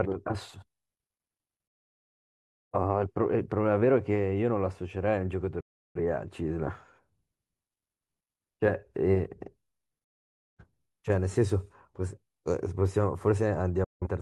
parlare però il, pro- il problema vero è che io non lo associerei a un giocatore Serie A, al Cisla. Cioè, eh, cioè, nel senso, pos- eh, possiamo- forse andiamo terza